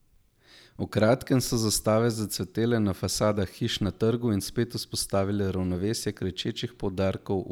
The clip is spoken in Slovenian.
V kratkem so zastave zacvetele na fasadah hiš na trgu in spet vzpostavile ravnovesje kričečih poudarkov